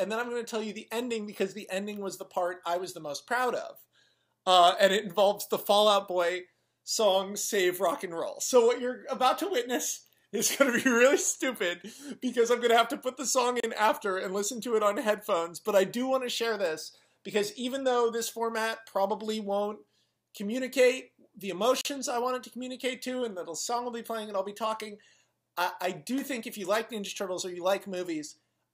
and then I'm going to tell you the ending because the ending was the part I was the most proud of, uh, and it involves the Fallout Boy song "Save Rock and Roll." So what you're about to witness is going to be really stupid because I'm going to have to put the song in after and listen to it on headphones. But I do want to share this because even though this format probably won't communicate the emotions I wanted to communicate to and the song will be playing and I'll be talking, I, I do think if you like Ninja Turtles or you like movies,